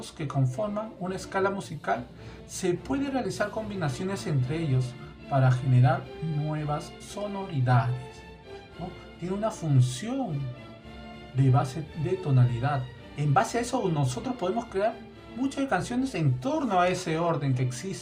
que conforman una escala musical, se puede realizar combinaciones entre ellos para generar nuevas sonoridades. Tiene una función de base de tonalidad. En base a eso nosotros podemos crear muchas canciones en torno a ese orden que existe.